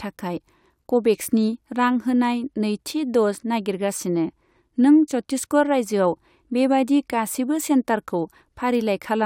थाखाय क'भेक्सनि रां होनाय नैथि द'ज नागिरगासिनो, नों छट्टिसगड़ रायजोआव बेबायदि गासिबो सेन्टारखौ फारिलाइ